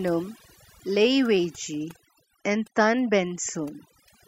Hanum Lai Weijie and Tan Ban Soon